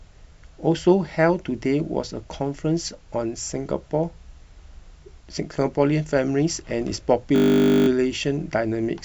also held today was a conference on Singapor Singaporean families and its population dynamics